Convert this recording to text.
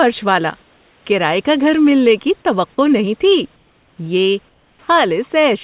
فرش والا کرایے کا گھر ملنے کی توقع نہیں تھی – یہ خالص عیش